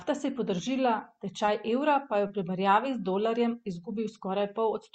se je podražila, tečaj evra pa je v primerjavi z dolarjem izgubil skoraj pol